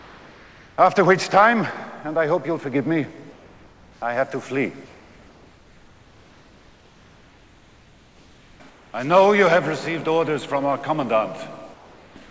after which time, and I hope you'll forgive me, I have to flee. I know you have received orders from our commandant,